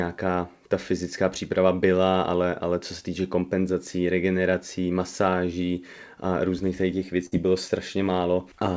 nějaká ta fyzická příprava byla, ale, ale co se týče kompenzací, regenerací, masáží a různých tady těch věcí bylo strašně málo.